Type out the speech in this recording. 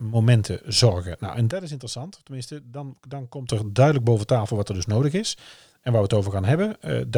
rustmomenten zorgen. Nou, en dat is interessant. Tenminste, dan, dan komt er duidelijk boven tafel wat er dus nodig is en waar we het over gaan hebben, eh,